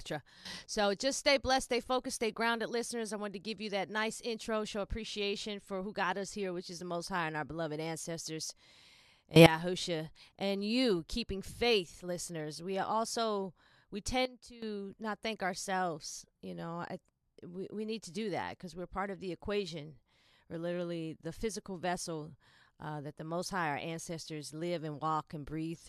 So just stay blessed, stay focused, stay grounded, listeners. I wanted to give you that nice intro, show appreciation for who got us here, which is the Most High and our beloved ancestors, Yahusha, and you keeping faith, listeners. We are also we tend to not thank ourselves. You know, I, we, we need to do that because we're part of the equation. We're literally the physical vessel uh, that the Most High, our ancestors, live and walk and breathe